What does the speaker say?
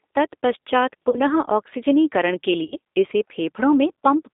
तत्पश्चात पुनःऑक्सीजनीकरण के लिए इसे फेफड़ों में पम्प